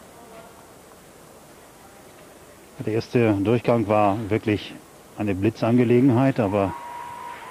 Der erste Durchgang war wirklich eine Blitzangelegenheit, aber